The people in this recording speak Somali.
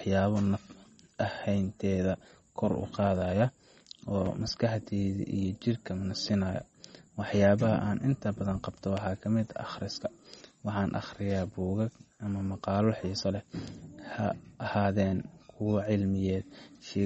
waxyaabo naf ahaanteyda kor u qaada oo maskaxda iyo jidhkaba nasinaya. Waxyaabaha aan inta badan qabto waxaa ka mid ah akhriska waxaan akhriyaa buugaag ama maqaallo xiiso leh, ha ahaadeen kuwo cilmiyeed,